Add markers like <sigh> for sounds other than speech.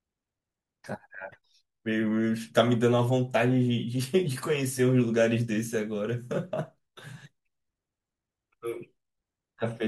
Cara, meu Deus, tá me dando uma vontade de, de, <laughs> de conhecer uns lugares desses agora. <laughs>